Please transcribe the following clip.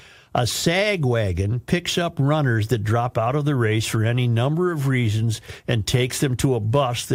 A sag wagon picks up runners that drop out of the race for any number of reasons and takes them to a bus that